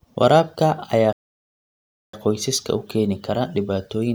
Waraabka ayaa qoysaska u keeni kara dhibaatooyin